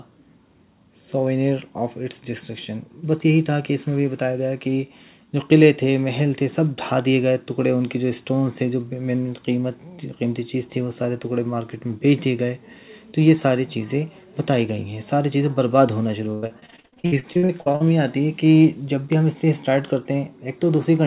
souvenir of its destruction बस यही था कि इसमें भी बताया गया कि जो किले थे महल थे सब ढा दिए गए टुकड़े उनके जो स्टोन थे जो मेन कीमत कीमती चीज़ थी वो सारे टुकड़े मार्केट में बेच दिए गए तो ये सारी चीज़ें बताई गई हैं सारी चीज़ें बर्बाद होना शुरू हो गए ये हिस्ट्री में एक प्रॉब्लम ये आती है कि जब भी हम इससे स्टार्ट करते हैं एक तो दूसरी